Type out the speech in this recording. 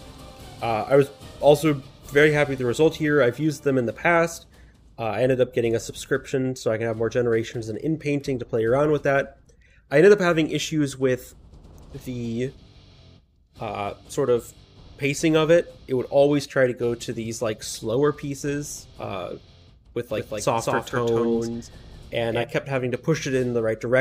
uh, I was also very happy with the result here. I've used them in the past. Uh, I ended up getting a subscription so I can have more generations and in painting to play around with that. I ended up having issues with the uh, sort of pacing of it. It would always try to go to these like slower pieces uh, with like softer tones, and I kept having to push it in the right